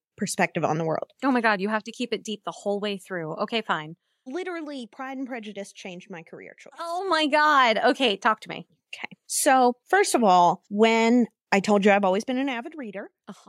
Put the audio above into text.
perspective on the world. Oh my God, you have to keep it deep the whole way through. Okay, fine. Literally, Pride and Prejudice changed my career choice. Oh my God. Okay, talk to me. Okay. So, first of all, when I told you I've always been an avid reader. Uh-huh.